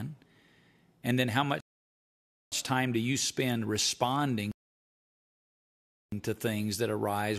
And then how much time do you spend responding to things that arise